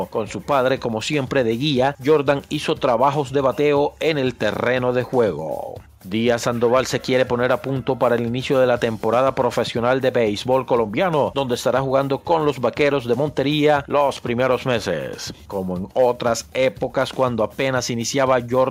Con su padre, como siempre, de guía, Jordan hizo trabajos de bateo en el terreno de juego. Díaz Sandoval se quiere poner a punto para el inicio de la temporada profesional de béisbol colombiano, donde estará jugando con los Vaqueros de Montería los primeros meses. Como en otras épocas cuando apenas iniciaba, Jordan